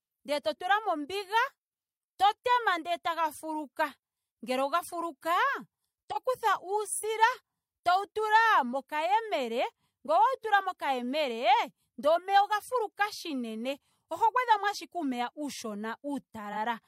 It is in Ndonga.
ndele totula mombiga to tema ndele taga fuluka. ngele oga fuluka. to kutha uusila tou tula mokayemele. ngele owewu tula mokayemele ndele omeya oga fuluka shinene oho gwedhamo ashike uumeya uushona uutalala.